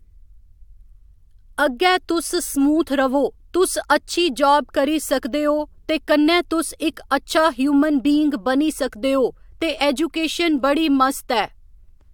अग्गै तुस स्मूथ र'वो तुस अच्छी जाब करी सकदे ओ ते कन्नै तुस इक्क अच्छा ह्यूमन बीइंग बनी सकदे ओ ते एजूकेशन बड़ी मस्त ऐ